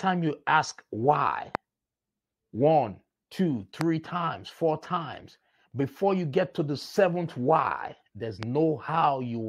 time you ask why, one, two, three times, four times, before you get to the seventh why, there's no how you